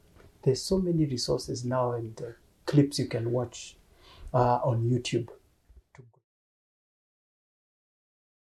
There's so many resources now and clips you can watch uh, on YouTube to grow. Develop an